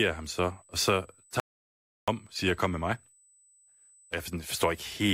jeg ham så, og så tager om, siger, kom med mig. Jeg forstår ikke helt,